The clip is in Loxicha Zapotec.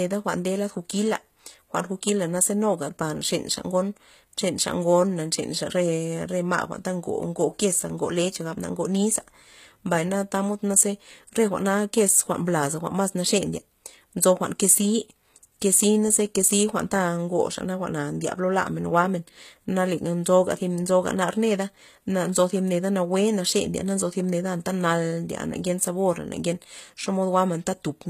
neda jwa'nde lad jukila jukila jwa'na naze nuga ba nxenxa ngon nxenxa ngon nxenxa re- re ma' jwa'nta ngo- ngo keza ngo lexa gabna niza mbay tamod naze re kes jwa'n blaz mas naxe ndye nzo jwa'n kesi, kesi naze kesi jwa'nta na ngoxa na jwa'na ndyab lo lamen jwa'men na nzoga jwa'n nar neda na nzo thib neda nawue naxe ndya mbay nzo thib neda antanal ndye anagen sabora anagen xomod jwa'men anta tuk